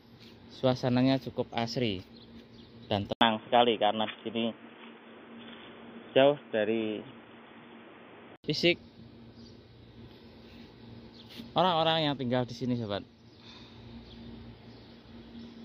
suasananya cukup asri dan tenang sekali karena di sini jauh dari fisik orang-orang yang tinggal di sini sobat